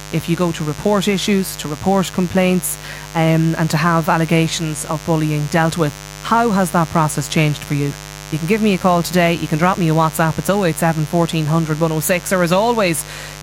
if you go to report issues, to report complaints, um, and to have allegations of bullying dealt with. How has that process changed for you? You can give me a call today. You can drop me a WhatsApp. It's 087 1400 106. Or as always,